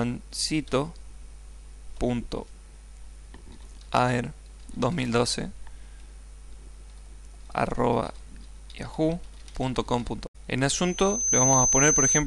juancitoaer 2012 arroba yahoo.com. En asunto le vamos a poner, por